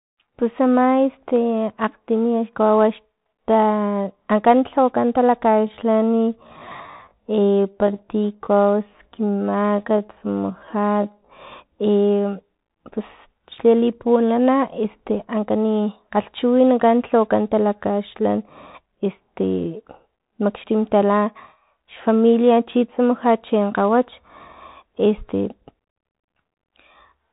Pus ama akgtimi kawau ta ankan lhawakan talakaxlani i para ti kawau skimak tsumujat i pus xli pulana este ankani kgalhchiwinankan ankan lhawakan talakaxlan, este makxtim tala xfamilia chin tsumujat chin kgawach este